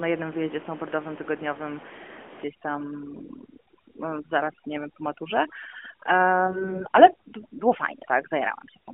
na jednym wyjeździe snowboardowym tygodniowym gdzieś tam no, zaraz, nie wiem, po maturze. Um, ale było fajnie, tak? Zajerałam się w